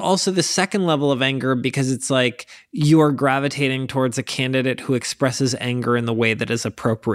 also the second level of anger because it's like you are gravitating towards a candidate who expresses anger in the way that is appropriate